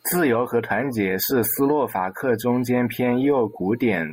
自由和团结是斯洛伐克中间偏右古典